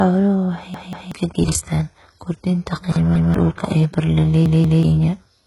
Xooluhu waxay gacan ka geystaan ??kordhinta qiimaha dhulka ee beeralayda Kenya.